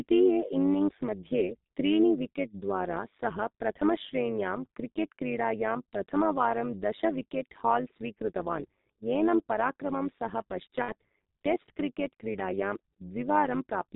द्वितीये इन्निङ्ग्स् मध्ये त्रीणि विकेट् द्वारा, सः प्रथमश्रेण्यां क्रिकेट् क्रीडायां प्रथमवारं दश विकेट् हाल् स्वीकृतवान्, एनं पराक्रमं सः पश्चात् टेस्ट् क्रिकेट् क्रीडायां द्विवारम् प्राप्यात्।